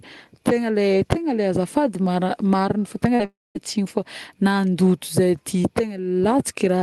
tegna le tegna le azafady marigny fa tegna mialatsigny fa nandoto zahay ty tegna latsaka